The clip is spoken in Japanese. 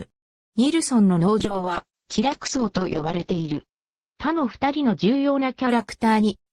ニルソンの農場は、キラクソウと呼ばれている。他の二人の重要なキャラクターに